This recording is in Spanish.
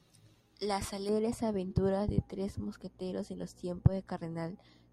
Las alegres aventuras de tres mosqueteros en los tiempos del cardenal